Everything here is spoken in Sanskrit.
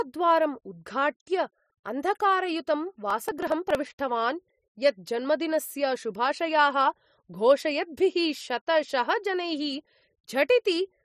अग्रद्वारम् उद्घाट्य अन्धकारयुतं वासगृहं प्रविष्टवान्, यत् जन्मदिनस्य शुभाशयाः घोषयद्भिः शतशः जनैः झटिति